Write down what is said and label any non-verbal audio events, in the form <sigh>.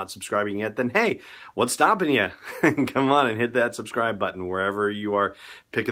subscribing yet, then hey, what's stopping you? <laughs> Come on and hit that subscribe button wherever you are picking